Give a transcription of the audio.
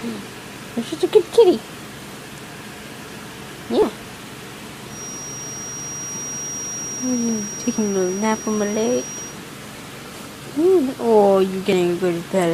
Hmm. You're such a good kitty. Yeah. Mm, taking a little nap on my leg. Mm. Oh, you're getting a good belly